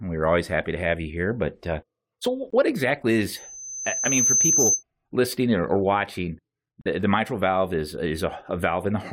and we were always happy to have you here. But uh, so, what exactly is? I mean, for people listening or, or watching, the, the mitral valve is is a, a, valve in the